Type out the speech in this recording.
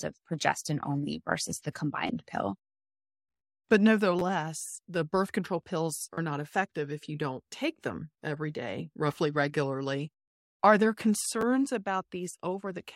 of progestin only versus the combined pill. But nevertheless, the birth control pills are not effective if you don't take them every day, roughly regularly. Are there concerns about these over the